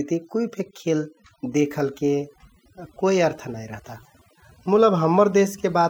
कुइ फेक खेल देखलके कोइ अर्थ नाइ रहता । मुल अब हम्मर देशके बात